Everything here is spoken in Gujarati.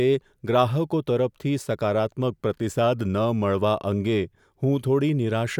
ગ્રાહકો તરફથી સકારાત્મક પ્રતિસાદ ન મળવા અંગે હું થોડી નિરાશા